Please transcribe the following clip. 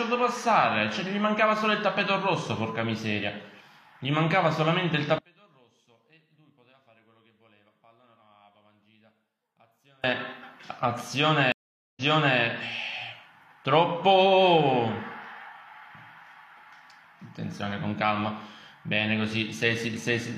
passare. Cioè, gli mancava solo il tappeto rosso, porca miseria. Gli mancava solamente il tappeto rosso e lui poteva fare quello che voleva. Palla a ah, Pavangida. Azione. Azione. Troppo. Attenzione con calma. Bene così, Sesil, Sesil,